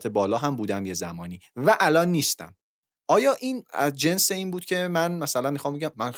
بالا هم بودم یه زمانی و الان نیستم آیا این جنس این بود که من مثلا میخوام بگم من